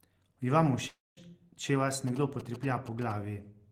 Je vam če vas nekdo potreplja po glavi?